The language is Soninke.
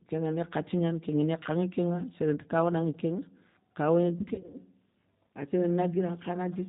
kénŋa nékhati gnani kénŋa kén i nékha ŋa kénŋa, sérénti kawanaŋa kénŋa, kawayé nti kénŋani, assiré na guira an kha na guiri,